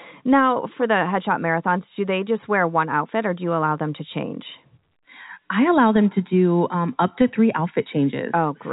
Now, for the headshot marathons, do they just wear one outfit or do you allow them to change? I allow them to do um, up to three outfit changes. Oh, great!